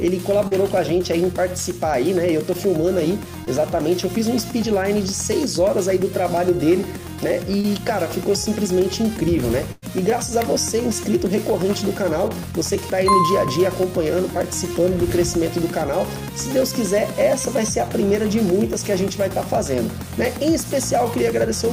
Ele colaborou com a gente aí em participar aí, né? Eu tô filmando aí exatamente o fiz um speedline de 6 horas aí do trabalho dele, né? E cara, ficou simplesmente incrível, né? E graças a você, inscrito recorrente do canal, você que está aí no dia a dia acompanhando, participando do crescimento do canal, se Deus quiser, essa vai ser a primeira de muitas que a gente vai estar tá fazendo, né? Em especial, eu queria agradecer o